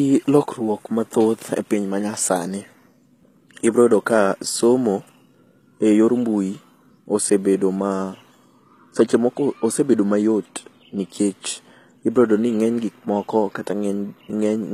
lokruok mathoth e piny manyasani. Ibro yudo ka somo e yor mbui osebedo ma seche moko, osebedo mayot nikech ibro yudo ni ngeny gik moko kata ngeny